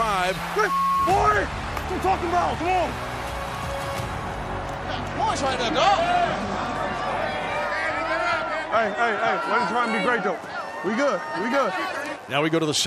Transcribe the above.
drive. Wait, boy, what are talking about? Come on. Boys right there, dog. Hey, hey, hey, let's try and be great, though. We good, we good. Now we go to the